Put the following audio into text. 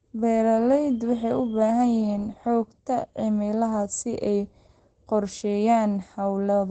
Beeraleydu waxay u baahan yihiin xogta cimilada si ay u qorsheeyaan hawlahooda.